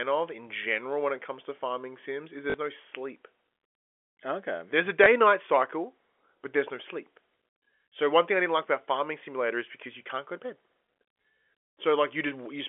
of in general when it comes to farming sims, is there's no sleep. Okay. There's a day night cycle, but there's no sleep. So one thing I didn't like about Farming Simulator is because you can't go to bed. So like you just you